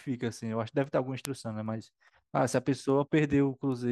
fica, assim? Eu acho que deve ter alguma instrução, né? Mas, ah, se a pessoa perdeu o cruzeiro,